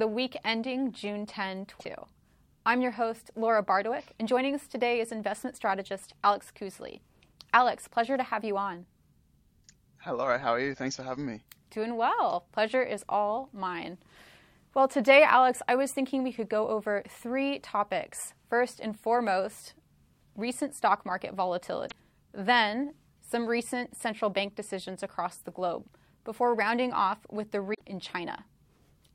the week ending June 10, I'm your host, Laura Bardowick, and joining us today is investment strategist Alex Cousley. Alex, pleasure to have you on. Hi, Laura. How are you? Thanks for having me. Doing well. Pleasure is all mine. Well, today, Alex, I was thinking we could go over three topics. First and foremost, recent stock market volatility, then, some recent central bank decisions across the globe before rounding off with the in China.